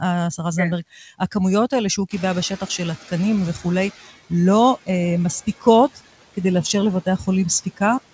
אה, השרה כן. זנדברג, כן. הכמויות האלה שהוא קיבע בשטח של התקנים וכולי, לא אה, מספיקות כדי לאפשר לבתי החולים ספיקה